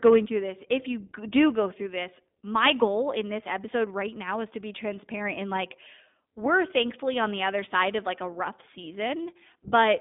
going through this, if you g- do go through this, my goal in this episode right now is to be transparent and like we're thankfully on the other side of like a rough season, but